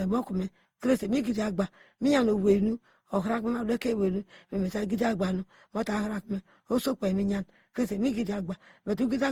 miyan owei no mitalgidi ugba nu moharakome oso kpe miyun krese migidiagba but ogidi